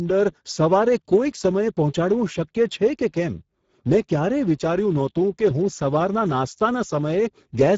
Cylinder સવારે કોઈક સમયે પહોંચાડવું શક્ય છે કે કેમ. મેં ક્યારેય વિચાર્યું નહોતું કે હું સવારના નાસ્તાના સમયે ગેસ